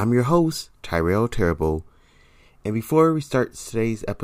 I'm your host, Tyrell Terrible. And before we start today's